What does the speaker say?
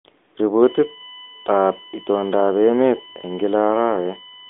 Ripotiab itondoab emet eng kila arawet